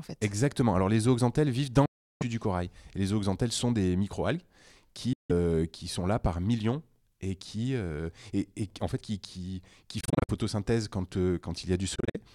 fait. Exactement. Alors, les zooxanthelles vivent dans du corail. Et les zooxanthelles sont des microalgues qui, euh, qui sont là par millions et qui, euh, et, et, en fait, qui, qui, qui, font la photosynthèse quand, euh, quand il y a du soleil.